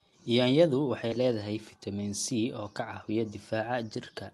Yaanyadu waxay leedahay fitamiin C oo ka caawiya difaaca jidhka.